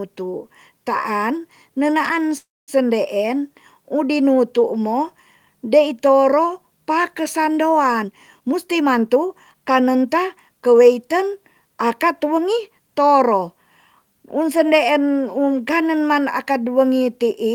tu taan nenaan sendeen u dinutu mo dei toro pake sandoan musti man tu kanen ta keweiten akat wengi toro un sendeen ung kanen man akad wengi tii